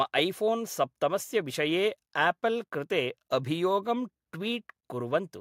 iPhone सप्तमस्य विषये आपल् कृते अभियोगं ट्वीट् कुर्वन्तु